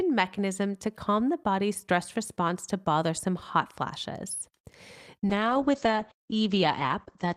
mechanism to calm the body's stress response to bothersome hot flashes. Now with the EVIA app, that's